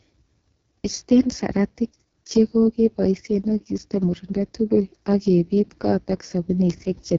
Isteen saratik chekokeboishen ak istee murindo tugul ak kebit got ak sobunisiek